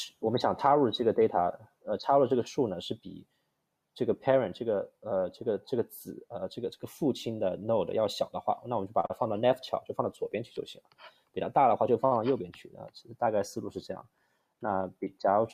是我们想插入这个 data，呃，插入这个数呢是比。这个 parent 这个呃这个这个子呃这个这个父亲的 node 要小的话，那我们就把它放到 left h l 就放到左边去就行了。比较大的话就放到右边去啊。其实大概思路是这样。那比假如